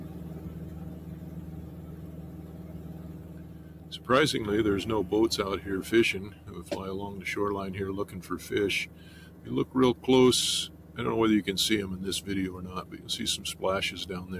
Surprisingly, there's no boats out here fishing. We fly along the shoreline here looking for fish you look real close, I don't know whether you can see them in this video or not, but you'll see some splashes down